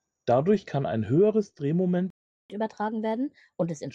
Dadurch kann ein höheres Drehmoment übertragen werden und es